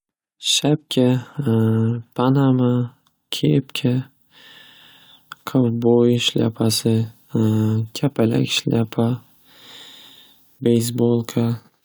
Shapka, panama, kepka, kowboy shlyapasi, kapalak shlyapa, beysbolka.